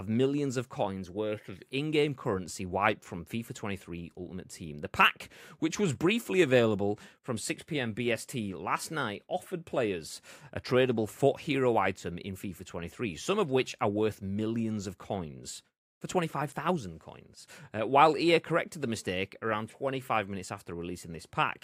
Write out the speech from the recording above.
millions of coins worth of in game currency wiped from FIFA 23 Ultimate Team. The pack, which was briefly available from 6 pm BST last night, offered players a tradable FUT hero item in FIFA 23, some of which are worth millions of coins for 25,000 coins. Uh, while EA corrected the mistake around 25 minutes after releasing this pack,